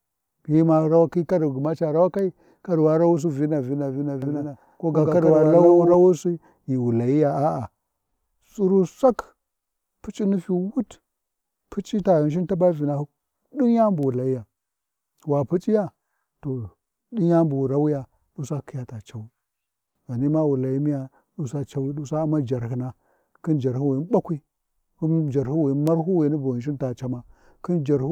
hyi ma rawakhi kar gma ca rawakhii wa rawusi Vina-Vina-Vina, kuga kar wa Lau wa rawusi ghi wu Layiya, a,a, tsirau sac p’uci nufiyu wit, puc’i ta Ghinshin taba Vinahy, ɗin yan wu layiya, wa P’uciya to ɗin Yani bu wu rawuya to ɗusa khiya ta caw ghani ma wu layi miya? dusa cawi, ɗusa U’mma jarhyiwini marwhun bu Ghinshin ta cama,